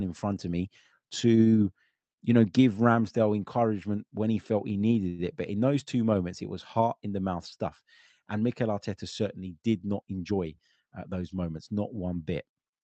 in front of me to, you know, give Ramsdale encouragement when he felt he needed it. But in those two moments, it was heart in the mouth stuff. And Mikel Arteta certainly did not enjoy uh, those moments, not one bit.